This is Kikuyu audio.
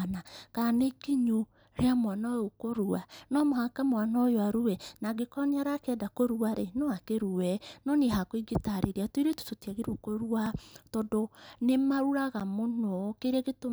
mwana, kana nĩ ikinyu rĩa mwana ũyũ kũrua. No mũhaka mwana ũyũ arue, na angĩkorwo nĩarakĩenda kũrua rĩ, noakĩrue. No niĩ hakwa ingĩtarĩria tũirĩtu tũtiagĩrĩire kũrua tondũ nĩmauraga mũno, kĩrĩa gĩtũmaga